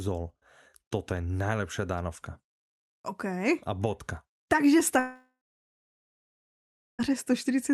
uzol. Toto je najlepšia dánovka. OK. A bodka. Takže stačí, 141